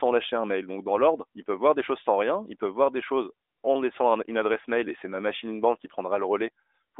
sans lâcher un mail. Donc dans l'ordre, ils peuvent voir des choses sans rien, ils peuvent voir des choses en laissant une adresse mail et c'est ma machine inbound qui prendra le relais